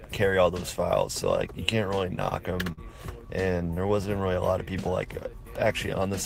carry all those files, so like you can't really knock them. And there wasn't really a lot of people like actually on the